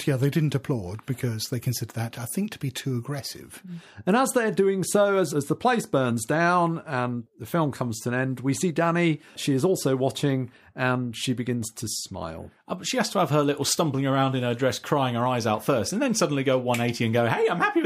yeah, they didn't applaud because they considered that, I think, to be too aggressive. Mm. And as they're doing so, as, as the place burns down and the film comes to an end, we see Dani. She is also watching and she begins to smile. Uh, she has to have her little stumbling around in her dress, crying her eyes out first, and then suddenly go 180 and go, hey, I'm happy with